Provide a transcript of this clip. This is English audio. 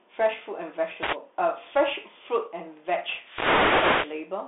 fresh fruit and vegetable uh fresh fruit and veg~ is that the label